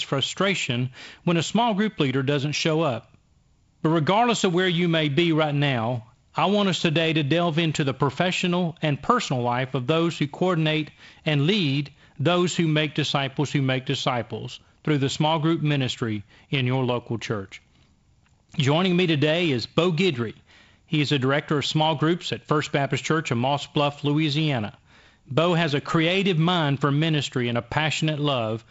frustration when a small group leader doesn't show up. But regardless of where you may be right now, I want us today to delve into the professional and personal life of those who coordinate and lead those who make disciples who make disciples through the small group ministry in your local church. Joining me today is Beau Guidry. He is a director of small groups at First Baptist Church of Moss Bluff, Louisiana. Beau has a creative mind for ministry and a passionate love